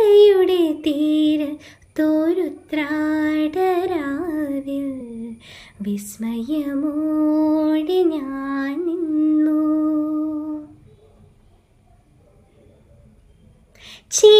വിസ്മയമോടെ ഞാൻ നിന്നു